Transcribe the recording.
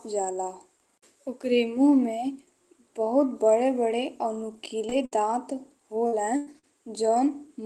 जाला। ओकरे मुँह में बहुत बड़े बड़े और नुकीले दाँत होले। जउन